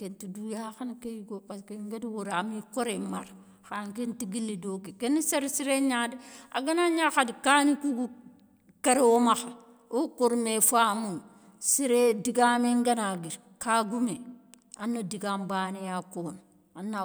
nké ti dou yakhana ké yougo, paski ngada wori ami koré mara, kha nké nta guili do ké ké ni séré siré gna dé a gana gna khadi kani kou ga kéré wo makha wo ga kori mé famounou, séré digamé ngana guiri kagoumé, a na diga nbané ya kono, a na